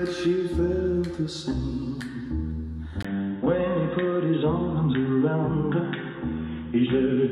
she felt the same When he put his arms around her He said,